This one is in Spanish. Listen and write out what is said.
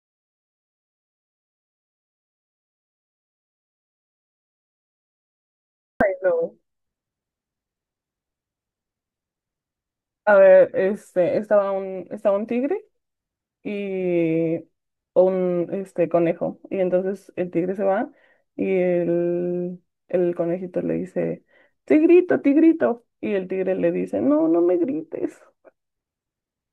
Ay, no. A ver, este, estaba un, estaba un tigre. y o un este conejo. Y entonces el tigre se va y el, el conejito le dice, Tigrito, tigrito. Y el tigre le dice, no, no me grites.